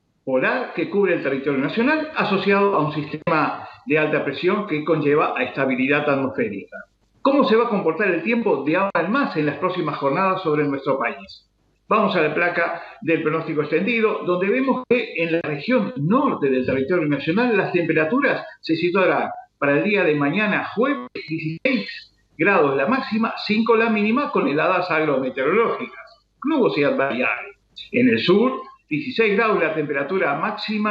polar que cubre el territorio nacional asociado a un sistema de alta presión que conlleva a estabilidad atmosférica. ¿Cómo se va a comportar el tiempo de ahora en más en las próximas jornadas sobre nuestro país? Vamos a la placa del pronóstico extendido, donde vemos que en la región norte del territorio nacional las temperaturas se situarán para el día de mañana, jueves, 16 grados la máxima, 5 la mínima, con heladas agrometeorológicas, nubosidad variable. En el sur, 16 grados la temperatura máxima